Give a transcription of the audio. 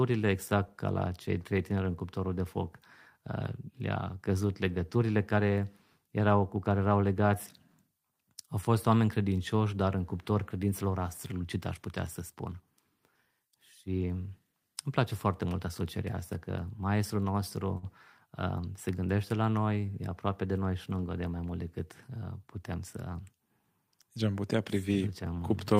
exact ca la cei trei tineri în cuptorul de foc. Uh, le-a căzut legăturile care erau, cu care erau legați. Au fost oameni credincioși, dar în cuptor credințelor a strălucit, aș putea să spun. Și îmi place foarte mult asocierea asta, că maestrul nostru, se gândește la noi, e aproape de noi și nu îngădea mai mult decât uh, putem să... Deci am putea privi cuptorul